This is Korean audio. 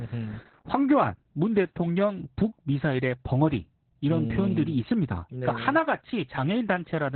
황교안 문 대통령 북 미사일의 벙어리 이런 음. 표현들이 있습니다. 네. 그러니까 하나같이 장애인 단체라든가